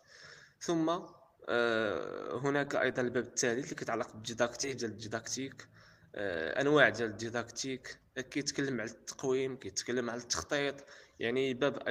ثم آه، هناك ايضا الباب الثالث اللي كيتعلق بالديداكتيك التعريف ديال الديداكتيك آه، انواع ديال الديداكتيك كيتكلم على التقويم كيتكلم على التخطيط يعني باب